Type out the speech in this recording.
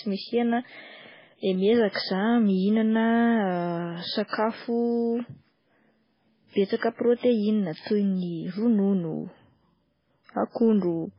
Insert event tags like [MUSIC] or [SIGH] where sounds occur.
tsy misy hena de miezaka zah mihinana [HESITATION] sakafo betsaka proteina toy ny ronono, akondro,